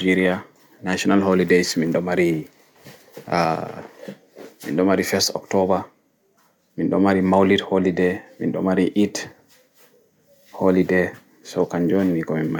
nigeria national holiɗay minɗo mari aaah miɗon mari first octoɓer minɗo mari mauliɗ holiɗay minɗo mari eiɗ holiɗay